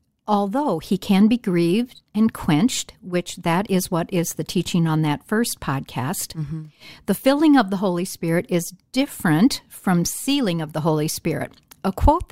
although he can be grieved and quenched, which that is what is the teaching on that first podcast, mm-hmm. the filling of the Holy Spirit is different from sealing of the Holy Spirit. A quote